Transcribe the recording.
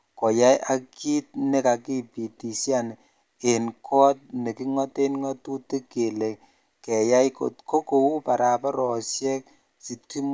koyai ak kiit ne kakipitisian en got ne kingoten ngatutik kele keyai, kot ko kou barabarosiek, sitimok,